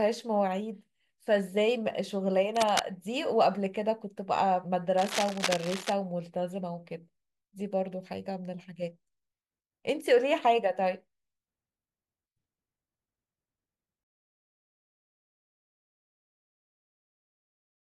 فيهاش مواعيد فازاي م- شغلانة دي وقبل كده كنت بقى مدرسة ومدرسة وملتزمة وكده دي برضو حاجة من الحاجات انتي قولي حاجة طيب